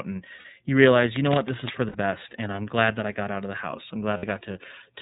and you realize, you know what, this is for the best, and I'm glad that I got out of the house. I'm glad got to to